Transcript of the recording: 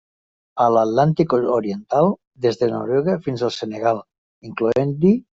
A l'Atlàntic Oriental, des de Noruega fins al Senegal, incloent-hi